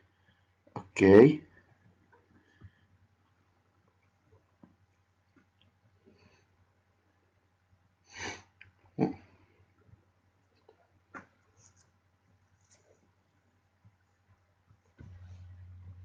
Okay,